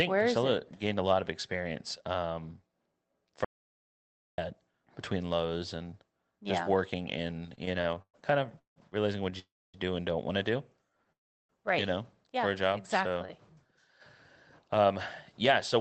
think where Priscilla is it? gained a lot of experience um, from at between Lowe's and just yeah. working in, you know, kind of realizing what you do and don't want to do. Right. You know, yeah, for a job. Exactly. So. Um, yeah, so